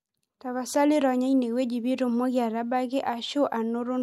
Tapasali ronya eneweji pitumoki atabaki ashu anoto